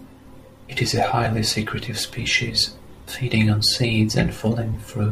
It is a highly secretive species, feeding on seeds and fallen fruits.